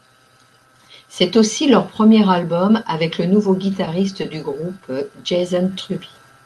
C'est aussi leur premier album avec le nouveau guitariste du groupe, Jason Truby.